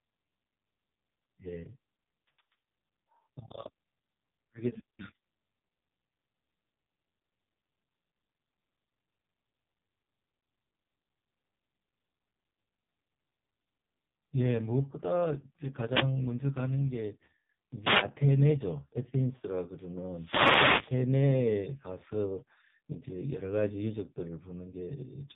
예. 그게 예, 무엇보다 이제 가장 먼저 가는 게 이제 아테네죠. 에테인스라 그러는 아테네에 가서 이제 여러 가지 유적들을 보는 게